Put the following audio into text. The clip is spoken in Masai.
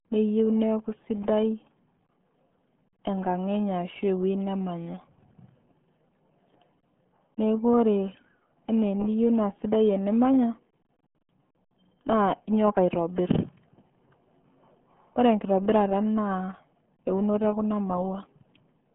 neyieu neeku kisidai enkang enye ashu ewueji nemanya. neku ore eneyieu naa sidai enimanya naa inyoo aitobir. ore enkitobirata. naa eunoto ekuna maua.